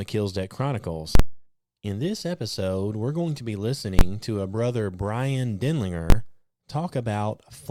Melchizedek Chronicles. In this episode, we're going to be listening to a brother Bryan Denlinger talk about